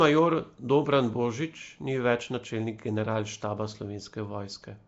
Dobran Božič ni več načelnik generalštaba Slovenske vojske.